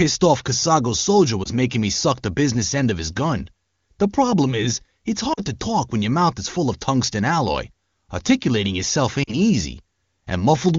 pissed off Kasago soldier was making me suck the business end of his gun. The problem is, it's hard to talk when your mouth is full of tungsten alloy. Articulating yourself ain't easy, and muffled